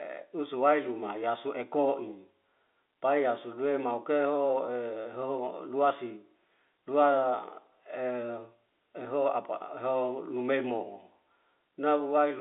usuwailuma yasu eko'u, pai yasude ma uke'o eho luasi eho apa eho lume mo'o, nau wailuma